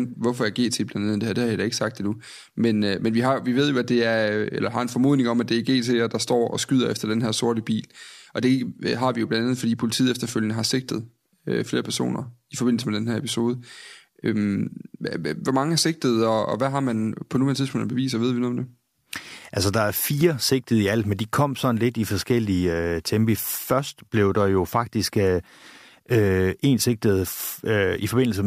hvorfor er GT blandt andet det her? Det har jeg da ikke sagt endnu. Men, øh, men vi, har, vi ved jo, at det er, øh, eller har en formodning om, at det er GT'er, der står og skyder efter den her sorte bil. Og det øh, har vi jo blandt andet, fordi politiet efterfølgende har sigtet øh, flere personer i forbindelse med den her episode. Øhm, hvor mange er sigtet, og, og hvad har man på nuværende tidspunkt af beviser? Ved vi noget om det? Altså, der er fire sigtede i alt, men de kom sådan lidt i forskellige øh, tempi. Først blev der jo faktisk... Øh øh, en sigtede øh, i forbindelse